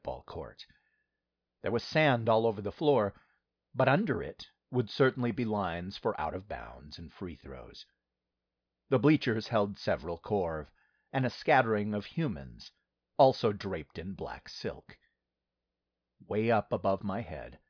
court. There was sand all over the floor, but under it would certainly be lines for out of bounds and free throws. The bleachers held several corv and a scattering of humans, also draped in black silk. Way up above my head,